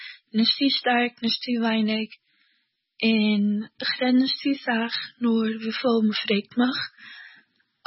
נישט צו שטארק נישט צו ווייניג און איך רעד נישט צו סאך נאר וויפיל מען פרעגט מיך